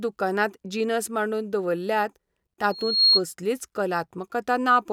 दुकानांत जिनस मांडून दवल्ल्यात तातूंत कसलीच कलात्मकता ना